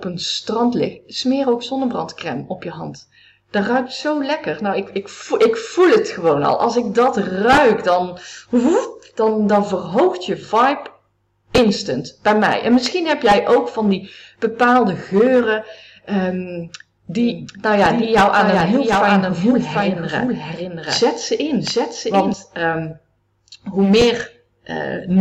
een strand lig, smeer ook zonnebrandcrème op je hand. Dat ruikt zo lekker. Nou, ik, ik, voel, ik voel het gewoon al. Als ik dat ruik, dan, dan, dan verhoogt je vibe instant bij mij. En misschien heb jij ook van die bepaalde geuren ehm, die, nou ja, die jou aan een heel fijn gevoel herinneren. Zet ze in. Want ehm, hoe meer eh,